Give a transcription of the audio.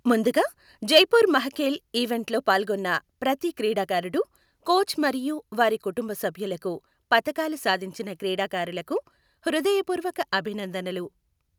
ముందుగా, జైపూర్ మహఖేల్ ఈవెంట్లో పాల్గొన్న ప్రతి క్రీడాకారుడు, కోచ్ మరియు వారి కుటుంబ సభ్యులకు పతకాలు సాధించిన క్రీడాకారులకు హృదయపూర్వక అభినందనలు.